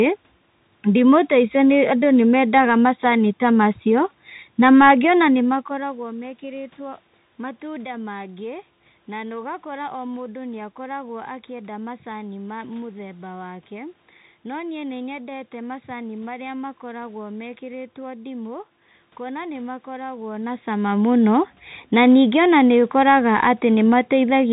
ndimũ ta icio andũ nĩmendaga macani ta macio, na mangĩ ona nĩmakoragwo mekĩrĩtwo matunda mangĩ, na ũgakora o mũndũ nĩakoragwo akĩenda macani ma mũthemba wake, no niĩ nĩnyendete macani marĩa makoragwo mekĩrĩtwo ndimũ, kuona nĩmakoragwo na cama mũno, na ningĩ ona nĩũkoraga atĩ nĩmateithagia